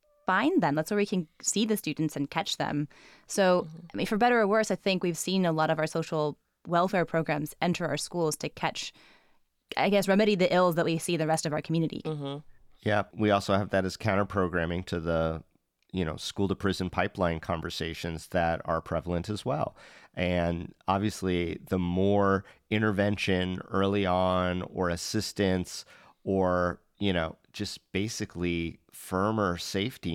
find them. That's where we can see the students and catch them. So, mm-hmm. I mean, for better or worse, I think we've seen a lot of our social welfare programs enter our schools to catch, I guess, remedy the ills that we see in the rest of our community. Mm-hmm. Yeah, we also have that as counter programming to the you know school to prison pipeline conversations that are prevalent as well and obviously the more intervention early on or assistance or you know just basically firmer safety